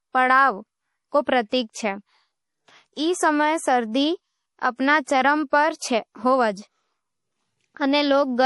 पड़ाव रो प्रतीक छे। ई समय सर्दी अपन चरम पर होवे, अने लोग